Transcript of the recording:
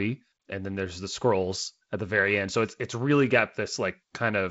and then there's the scrolls at the very end. So it's it's really got this like kind of